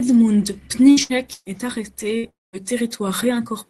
Edmund Pnischek est arrêté, le territoire réincorporé